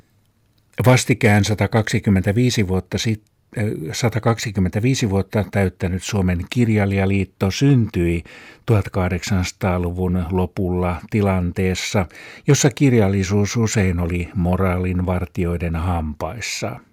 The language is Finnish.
Vastikään 125 vuotta sitten 125 vuotta täyttänyt Suomen kirjailijaliitto syntyi 1800-luvun lopulla tilanteessa, jossa kirjallisuus usein oli moraalin vartioiden hampaissa.